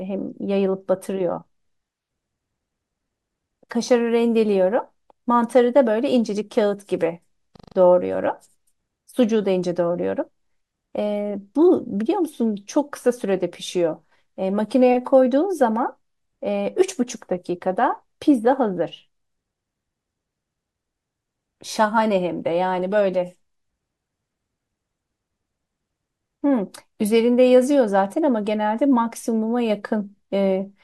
hem yayılıp batırıyor. Kaşarı rendeliyorum. Mantarı da böyle incecik kağıt gibi doğruyorum. Sucuğu da ince doğruyorum. E, bu biliyor musun çok kısa sürede pişiyor. E, makineye koyduğun zaman e, üç buçuk dakikada pizza hazır. Şahane hem de yani böyle Hmm. üzerinde yazıyor zaten ama genelde maksimuma yakın e,